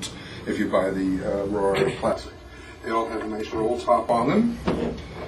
if you buy the uh, Aurora Classic. They all have a nice roll top on them. So if